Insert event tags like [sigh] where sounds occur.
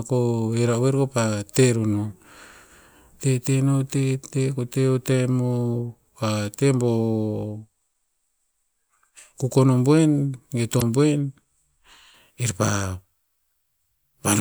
ko he ra'oer kopa te ro no. Te te no [unintelligible] te bo o kukon no boen ge boen kir pa vano